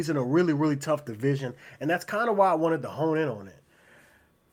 in a really really tough division, and that's kind of why I wanted to hone in on it.